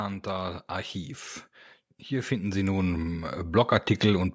Hunter Archiv. Hier finden Sie nun Blogartikel und